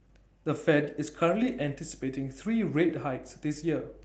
the fed is currently anticipating three rate hikes this year